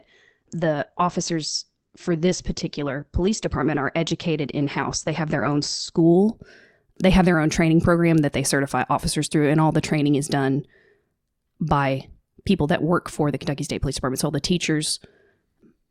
the officers for this particular police department are educated in house. They have their own school, they have their own training program that they certify officers through, and all the training is done by people that work for the Kentucky State Police Department. So all the teachers